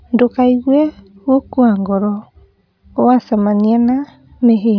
Ndũkeigue gũkua ngoro wacemania na mĩhĩnga.